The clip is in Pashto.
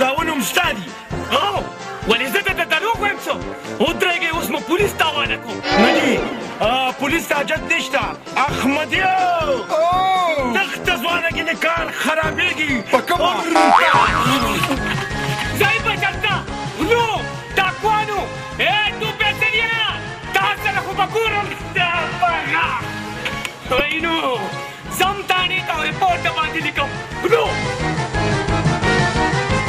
دا ونوم ستادي او ولې زه ته دروغ وایم څو ودرېږئ اوس مو پولیس ته حواله کوم نه دي پولیس ته حاجت نشته احمدیو تخته ځوانه کې د کار خرابېږي په کومه ځای بدلته نو تاکوانو ای تو بهتریا تا سره خو په کورم وینو زم تانې ته رپورټ باندې لیکم نو